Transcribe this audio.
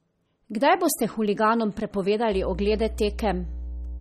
Kdaj boste huliganom prepovedali oglede tekem?